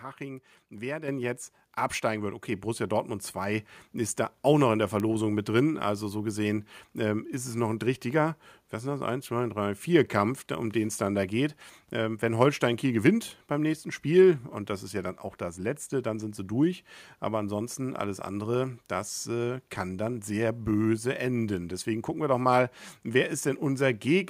Haching. Wer denn jetzt absteigen wird? Okay, Borussia Dortmund 2 ist da auch noch in der Verlosung mit drin. Also so gesehen ähm, ist es noch ein richtiger, was ist das? 1, 2, 3, 4 Kampf, um den es dann da geht. Ähm, wenn Holstein Kiel gewinnt beim nächsten Spiel, und das ist ja dann auch das letzte, dann sind sie durch. Aber ansonsten alles andere, das äh, kann dann sehr böse enden. Deswegen gucken wir doch mal, wer ist denn unser Gegner